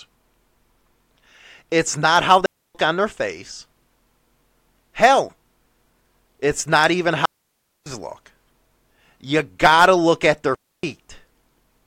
it's not how they on their face. Hell, it's not even how legs look. You gotta look at their feet.